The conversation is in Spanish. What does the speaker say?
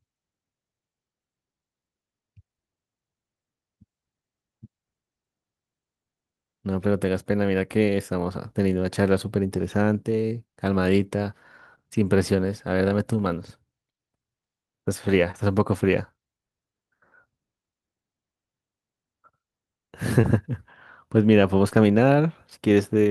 No, pero tengas pena, mira que estamos ah, teniendo una charla súper interesante, calmadita, sin presiones. A ver, dame tus manos. Estás fría, estás un poco fría. Pues mira, podemos caminar. Si quieres,